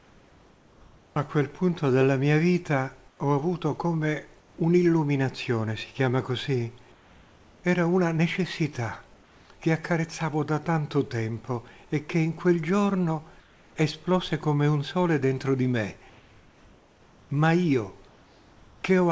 A quel punto della mia vita ho avuto come un'illuminazione, si chiama così. Era una necessità che accarezzavo da tanto tempo e che in quel giorno esplose come un sole dentro di me. Ma io che ho